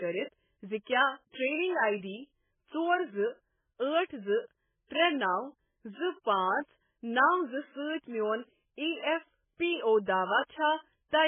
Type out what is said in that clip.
کٔرتھ زِ کیٛاہ ٹریکنگ آٮٔۍ ڈی ژور زٕ أٹھ زٕ ترٛے نَو زٕ پانٛژ نَو زٕ سۭتۍ میٚون ایی ایف پی او داواہ چھا طے